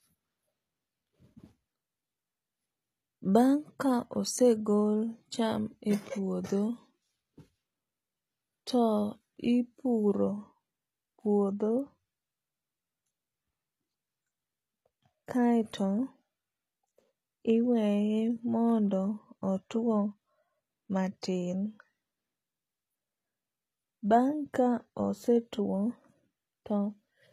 Bang' ka osegol cham e puodho to ipuro puodho kaeto iweye mondo otuo matin. Bang' ka osetuo to